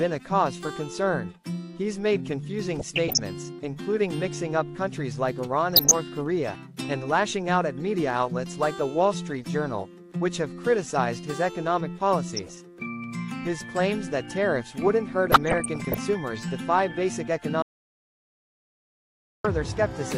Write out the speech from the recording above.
been a cause for concern. He's made confusing statements, including mixing up countries like Iran and North Korea, and lashing out at media outlets like the Wall Street Journal, which have criticized his economic policies. His claims that tariffs wouldn't hurt American consumers defy basic economic further skepticism.